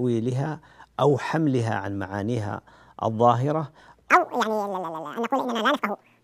تأويلها او حملها عن معانيها الظاهره او يعني ان نقول اننا لا نفقه